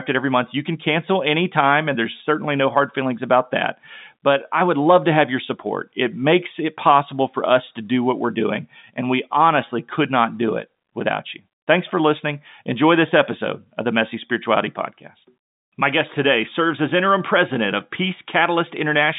every month. You can cancel anytime, and there's certainly no hard feelings about that but I would love to have your support. It makes it possible for us to do what we're doing, and we honestly could not do it without you. Thanks for listening. Enjoy this episode of the Messy Spirituality Podcast. My guest today serves as interim president of Peace Catalyst International,